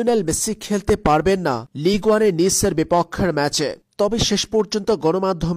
Lionel Messi খেলতে পারবেন না লিগ ওয়ানে নিসের বিপক্ষের ম্যাচে তবে শেষ পর্যন্ত গণমাধ্যমের